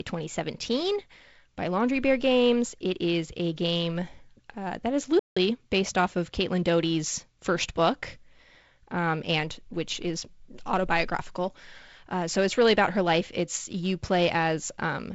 2017 by Laundry Bear Games. It is a game uh, that is loosely based off of Caitlin Doughty's first book, um, and which is autobiographical. Uh, so it's really about her life. It's you play as um,